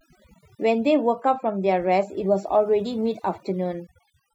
when they woke up from their rest it was already mid afternoon